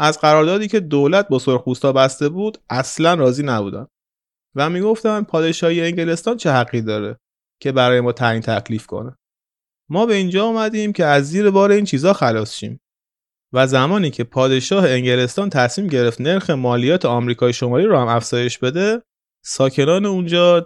از قراردادی که دولت با سرخپوستا بسته بود اصلا راضی نبودن و میگفتن پادشاهی انگلستان چه حقی داره که برای ما تعیین تکلیف کنه. ما به اینجا آمدیم که از زیر بار این چیزا خلاص شیم و زمانی که پادشاه انگلستان تصمیم گرفت نرخ مالیات آمریکای شمالی رو هم افزایش بده ساکنان اونجا